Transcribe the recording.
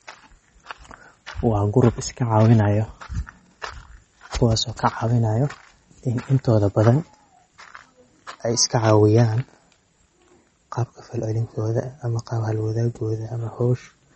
waa group iska cawinaayo ,kuwaas oo ka cawinaayo, intooda badan in ay iska cawiyaan xirirkooda ama hawl wadagooda ama hawshooda